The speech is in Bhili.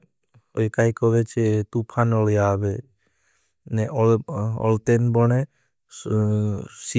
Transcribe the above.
तुफान अली आवे। अलतेन बोने सियालन